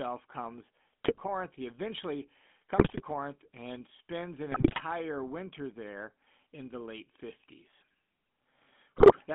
comes to Corinth. He eventually comes to Corinth and spends an entire winter there in the late 50s. Whew,